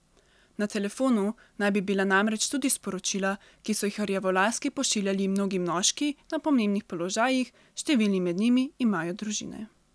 Na telefonu naj bi bila namreč tudi sporočila, ki so jih rjavolaski pošiljali mnogi moški na pomembnih položajih, številni med njimi imajo družine.